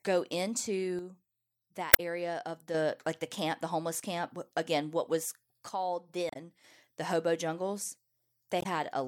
go into that area of the like the camp, the homeless camp, again, what was called then the hobo jungles. They had